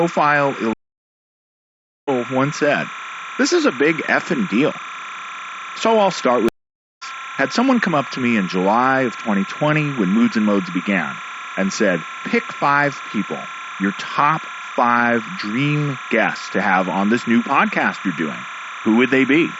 profile elected official once said, this is a big effing deal. So I'll start with this. Had someone come up to me in July of 2020 when Moods and Modes began and said, pick five people, your top five dream guests to have on this new podcast you're doing, who would they be?